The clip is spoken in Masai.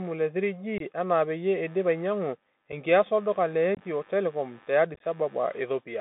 le 3G enaa peyie eidip ainyiangu enkias to lduka le Ethio-Telcom te Addis Ababa, Ethiopia.